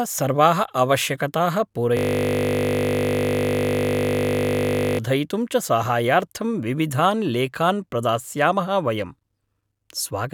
सर्वाः आवश्यकताः पूरयितुं, साधयितुं च साहाय्यार्थं विविधान् लेखान् प्रदास्यामः वयम्। स्वागतम्।